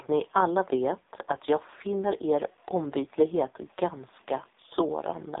ni alla vet att jag finner er ombytlighet ganska sårande.